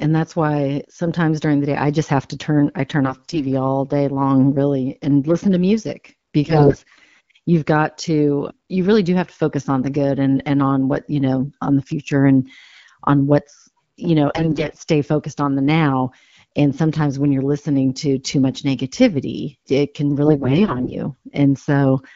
And that's why sometimes during the day, I just have to turn, I turn off TV all day long, really, and listen to music because you've got to, you really do have to focus on the good and, and on what, you know, on the future and on what's, you know, and yet stay focused on the now. And sometimes when you're listening to too much negativity, it can really weigh on you. And so,